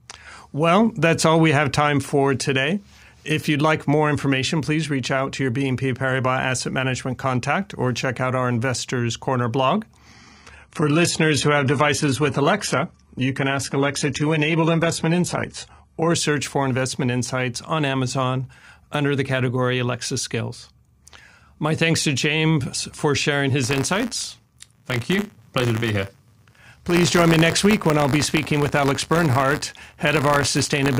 Well, that's all we have time for today. If you'd like more information, please reach out to your BNP Paribas Asset Management contact or check out our Investors Corner blog. For listeners who have devices with Alexa, you can ask Alexa to enable Investment Insights or search for Investment Insights on Amazon under the category Alexa Skills. My thanks to James for sharing his insights. Thank you. Pleasure to be here. Please join me next week when I'll be speaking with Alex Bernhardt, head of our sustainability